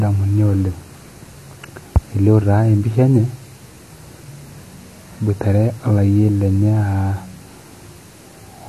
odamuni oleng elio na empisha enye eboitare olayioni lenye aa